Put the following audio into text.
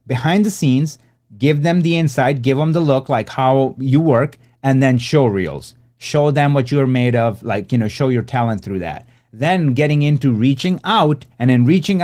behind the scenes, give them the insight, give them the look, like how you work, and then show reels. Show them what you're made of, like, you know, show your talent through that. Then getting into reaching out, and in reaching